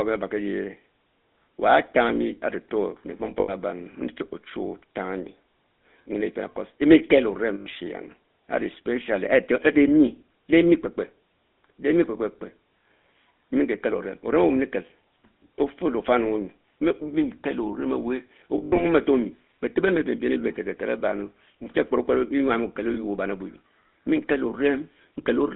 ehh wa tahh me are pom pom laba mruecchie ochuwe wehtakh orem, orem Owen mlie me, because emie kel ovens are especially, teh me kpelepekipe se gen ker kel, ofen vee afamile wunynu Evem ove Ogboro mom acetor me betep bemer aretor be biel ke me, mienia ket over mechie Kper benyan okelo, elue wuban. eynu, mie'kel orem, nkel